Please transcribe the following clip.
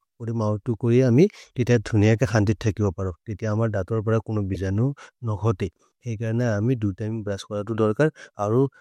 कुइ मौत् तु कुइ, अमि तितिअ धुनिअ क खन्जित् थ कुइ बो परो। तितिअ अमर् दतोत् परो कुइ नो विजनु न होइ ते। खेत्रु न अमि दुतै मे ब्रश्तो कोर तु दोर् कर्, अर्रु